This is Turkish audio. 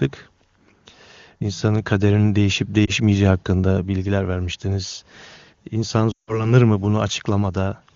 İnsanın kaderinin değişip değişmeyeceği hakkında bilgiler vermiştiniz. İnsan zorlanır mı bunu açıklamada?